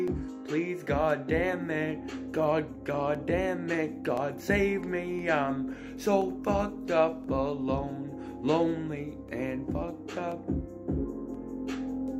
Please, God damn it. God, God damn it. God save me. I'm so fucked up, alone, lonely, and fucked up.